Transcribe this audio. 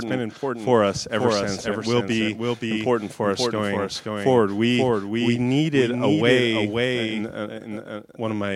been important for us ever since, and it will be important for us going forward. We, we needed a way, and uh, uh, uh,